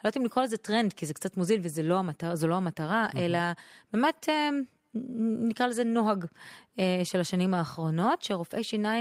יודעת אם לקרוא לזה טרנד, כי זה קצת מוזיל וזו לא, לא המטרה, לא המטרה mm-hmm. אלא באמת... אה, נקרא לזה נוהג אה, של השנים האחרונות, שרופאי שיניים